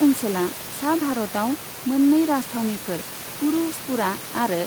ओनसोला सा भारताव मोननै राजथावनिफोर पुरुषपुरा आरो